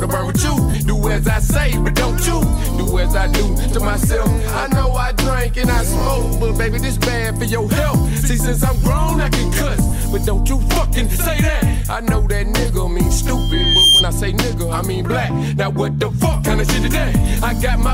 to burn with you. Do as I say, but don't you do as I do to myself. I know I drink and I smoke, but baby, this bad for your health. See, since I'm grown, I can cuss. But don't you fucking say that. I know that nigga means stupid, but when I say nigga, I mean black. Now, what the fuck kind of shit today? I got my